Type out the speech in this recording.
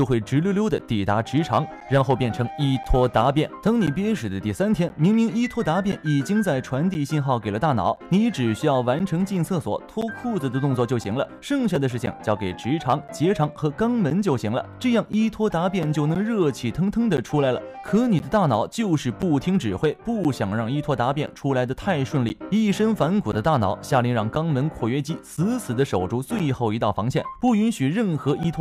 会直溜溜的抵达直肠，然后变成依托答辩。等你憋屎的第三天，明明依托答辩已经在传递信号给了大脑，你只需要完成进厕所脱裤子的动作就行了，剩下的事情交给直肠、结肠和肛门就行了。这样依托答辩就能热气腾腾的出来了。可你的大脑就是不听指挥，不想让依托答辩出来的太顺利。一身反骨的大脑下令让肛门括约肌死死的守住最后一道防线，不允许任何一。依托